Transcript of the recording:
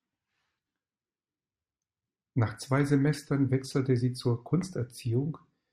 Nach zwei Semestern wechselte sie zur Kunsterziehung,